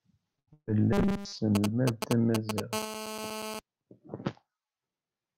Nella nesselmad tamaziɣt.